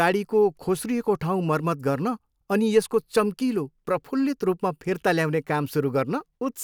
गाडीको खोस्रिएको ठाउँ मर्मत गर्न अनि यसको चम्किलो, प्रफुल्लित रूपमा फिर्ता ल्याउने काम सुरु गर्न